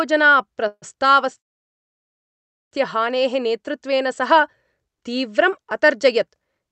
परियोजनाप्रस्तावस्य हानेः नेतृत्वेन सः तीव्रम् अतर्जयत्